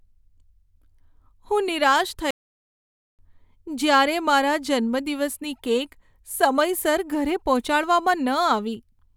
હું નિરાશ થઈ જ્યારે મારા જન્મદિવસની કેક સમયસર ઘરે પહોંચાડવામાં ન આવી.